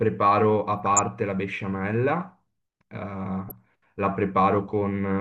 preparo a parte la besciamella, eh, la preparo con